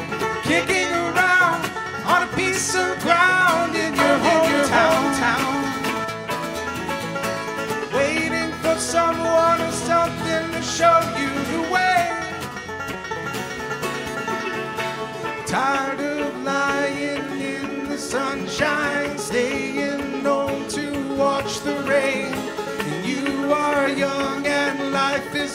Kicking around on a piece of ground in your hometown. Waiting for someone or something to show. Tired of lying in the sunshine, staying home to watch the rain. And you are young and life is